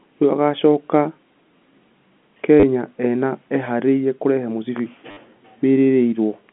ũyũ agocoka kenya e...na ehareirie kũrehe mũcibi wĩrireirwo.